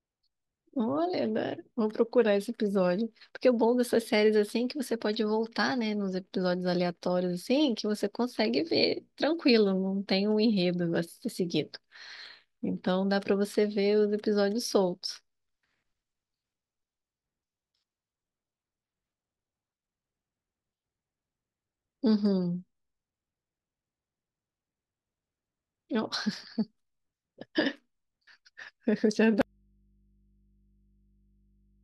olha, agora vou procurar esse episódio. Porque o bom dessas séries assim é que você pode voltar, né, nos episódios aleatórios assim, que você consegue ver tranquilo, não tem um enredo a ser seguido. Então dá pra você ver os episódios soltos. Uhum. Ó, Já dá,